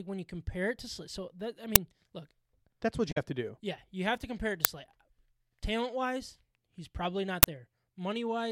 when you compare it to Slay, so that I mean, look, that's what have to do. Yeah, you have to compare it to Slay. Talent wise, he's probably not there. Money wise,